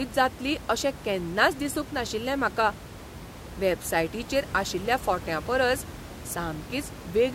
जातली अशें केन्नाच दिसूंक नाशिल्लें म्हाका. वॅबसायटीचेर आशिल्ल्या फोट्यांपरस सामकीच वेगळी